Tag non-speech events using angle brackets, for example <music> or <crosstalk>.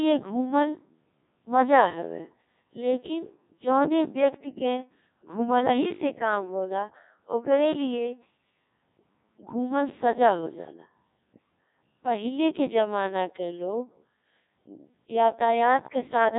लागि घूमल मजा हवे लेकिन जवन व्यक्ति के घुमलाई से काम होला ओकरा लागि <hesitation> घूमल सजा हो जाला। पहिले के जमाना के लोग <hesitation> यातायात के साधन